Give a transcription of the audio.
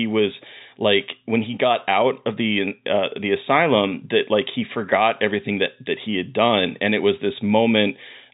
was like when he got out of the uh, the asylum that like he forgot everything that that he had done and it was this moment